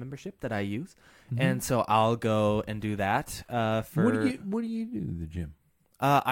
membership that I use, mm-hmm. and so I'll go and do that. Uh, for what do you what do you do the gym? Uh, I